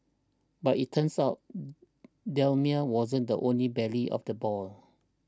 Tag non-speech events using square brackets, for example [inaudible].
but it turns out [noise] Daimler wasn't the only belle of the ball